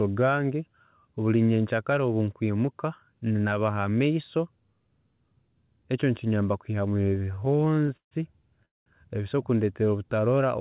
gange, buri nyenkakara obu nkwimuka, ninaaba hamaiso, eki nikinyamba kwihamu ebihonzi ebisobola kundeetera obutarora